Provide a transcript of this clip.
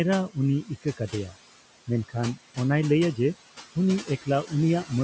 ᱟᱭᱨᱟ ᱩᱱᱤᱭ ᱤᱠᱟᱹ ᱠᱟᱫᱮᱭᱟ ᱢᱮᱱᱠᱷᱟᱱ ᱚᱱᱟᱭ ᱞᱟᱹᱭᱼᱟ ᱡᱮ ᱩᱱᱤ ᱮᱠᱞᱟ ᱩᱱᱤᱭᱟᱜ